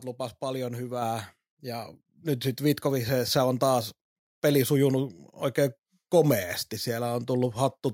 lupas paljon hyvää ja nyt sitten Vitkovisessa on taas peli sujunut oikein komeesti. Siellä on tullut